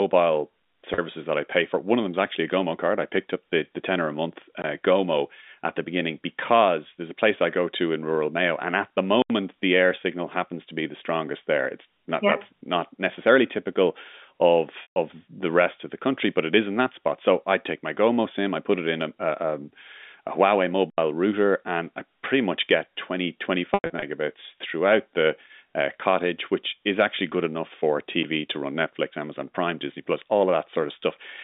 mobile services that I pay for. One of them is actually a Gomo card. I picked up the, the tenner a month uh, Gomo at the beginning because there's a place I go to in rural Mayo, and at the moment the Eir signal happens to be the strongest there. It's not, yeah. That's not necessarily typical of of the rest of the country, but it is in that spot. So I take my Gomo SIM, I put it in a, a, a, Huawei mobile router, and I pretty much get 20, 25 megabits throughout the uh, cottage, which is actually good enough for TV to run Netflix, Amazon Prime, Disney Plus, all of that sort of stuff.